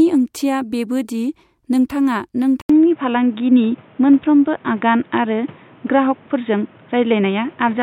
ओंथिया बेबो दि नोंथाङा नोंथांनि फालांगिनि मोनफ्रोमबो आगान आरो ग्राहफोरजों रायज्लायनाया